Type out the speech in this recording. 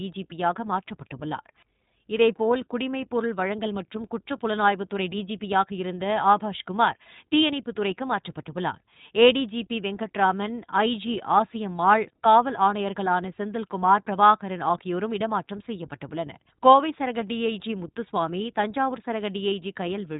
டிஜிபியாக மாற்றப்பட்டுள்ளார் இதேபோல் பொருள் வழங்கல் மற்றும் குற்றப்புலனாய்வுத்துறை டிஜிபியாக இருந்த ஆபாஷ்குமார் துறைக்கு மாற்றப்பட்டுள்ளார் ஏடிஜிபி வெங்கட்ராமன் ஐஜி ஆசியம்மாள் காவல் ஆணையர்களான செந்தில்குமார் பிரபாகரன் ஆகியோரும் இடமாற்றம் செய்யப்பட்டுள்ளனர் கோவை சரக டிஐஜி முத்துசுவாமி தஞ்சாவூர் சரக டிஐஜி கயல்விழி